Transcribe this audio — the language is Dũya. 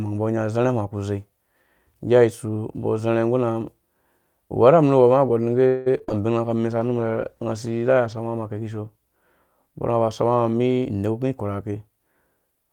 imang-mang nggea itsu, umbɔ azarhã nggura mum uwerha mum nuwɔɔ age abin nga aka mesa rumum asi idɛa asɔm a nga mum mii inekukũ ikurha ke,